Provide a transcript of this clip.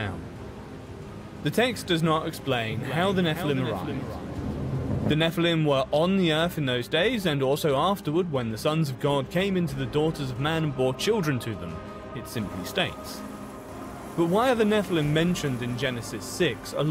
The text does not explain how the Nephilim arrived. The Nephilim were on the earth in those days and also afterward when the sons of God came into the daughters of man and bore children to them, it simply states. But why are the Nephilim mentioned in Genesis 6